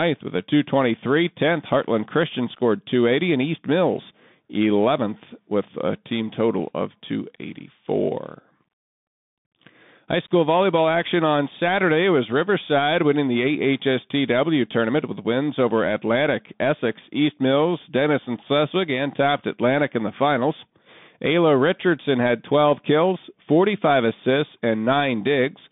ninth with a 223. 10th, Heartland Christian scored 280, and East Mills 11th with a team total of 284. High school volleyball action on Saturday was Riverside winning the AHSTW tournament with wins over Atlantic, Essex, East Mills, Dennis, and Schleswig, and topped Atlantic in the finals. Ayla Richardson had 12 kills, 45 assists, and 9 digs.